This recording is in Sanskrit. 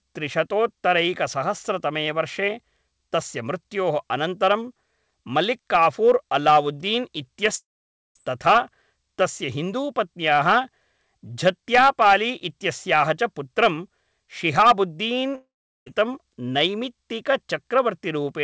षोडशाधिकत्रिशतोत्तरैकसहस्रतमे वर्षे तस्य मृत्योः अनन्तरं, मलिक्काफुर् अलावुद्दीन् इत्यस्य तथा तस्य हिन्दूपत्न्याः झत्यापाली इत्यस्याः च पुत्रं, शिहाबुद्दीन् नैमित्तिकचक्रवर्तिरूपेण